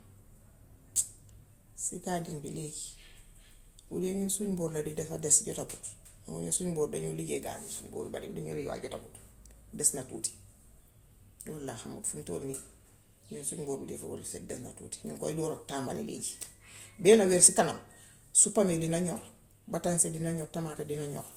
si karce bi lii. Bu dee ñun suñ bor bi defaa des jotab. Xam nga ñun suñ doom yi liñoo liggéey gàmbi si nguur bariwul li ñuy lii gaa jotagut. Des na tuuti. Lool laa xamut fum toll nii ñuŋ koy door a tàmbali léegi. Benna weer si kanam suppome dina ñor, batañse dina ñor, tamaate dina ñor